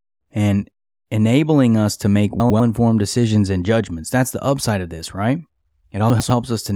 And enabling us to make well informed decisions and judgments. That's the upside of this, right? It also helps us to